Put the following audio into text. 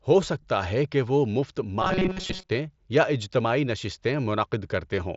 ہو سکتا ہے کہ وہ مفت مالی نشستیں یا اجتماعی نشستیں منعقد کرتے ہوں۔